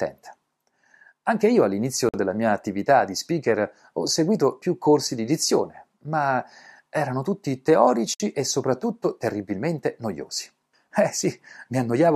divertente. Anche io all'inizio della mia attività di speaker ho seguito più corsi di dizione, ma erano tutti teorici e soprattutto terribilmente noiosi. Eh sì, mi annoiavo